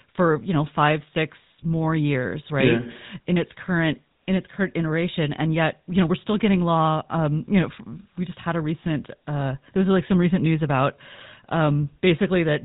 for you know five six more years right yeah. in its current in its current iteration and yet you know we're still getting law um, you know we just had a recent uh, there was like some recent news about um, basically that